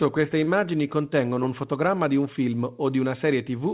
queste immagini contengono un fotogramma di un film o di una serie TV